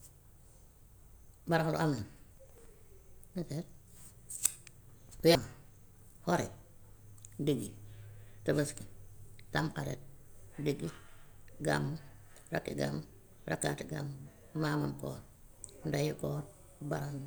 baraxlu am na we- kore, diggi, tabaski, tamxarit, diggi, gàmmu, rakki gàmmu, ràkkaati gàmmu, maamu koor, ndeyu koor, baraxlu,